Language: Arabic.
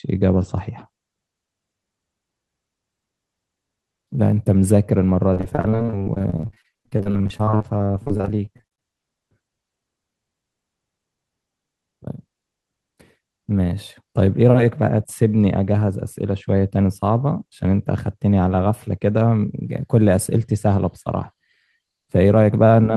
إجابة صحيحة لا أنت مذاكر المرة دي فعلا وكده أنا مش هعرف أفوز عليك ماشي طيب ايه رأيك بقى تسيبني اجهز اسئلة شوية تاني صعبة عشان انت اخدتني على غفلة كده كل اسئلتي سهلة بصراحة فايه رأيك بقى ان